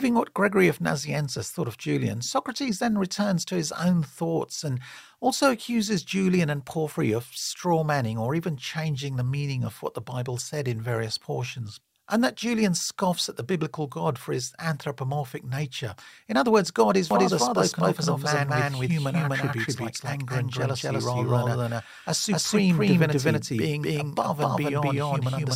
what Gregory of Nazianzus thought of Julian, Socrates then returns to his own thoughts and also accuses Julian and Porphyry of straw manning or even changing the meaning of what the Bible said in various portions. And that Julian scoffs at the biblical God for his anthropomorphic nature. In other words, God is rather spoken of as a man with human attributes like anger and jealousy rather than a, a supreme divinity being above and beyond human